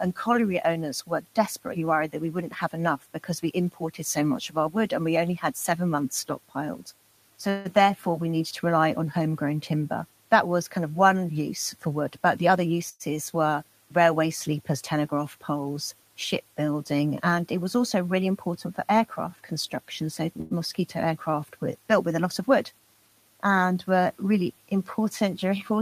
and colliery owners were desperately worried that we wouldn't have enough because we imported so much of our wood and we only had seven months stockpiled. So, therefore, we needed to rely on homegrown timber. That was kind of one use for wood, but the other uses were railway sleepers, telegraph poles, shipbuilding, and it was also really important for aircraft construction. So, mosquito aircraft were built with a lot of wood and were really important during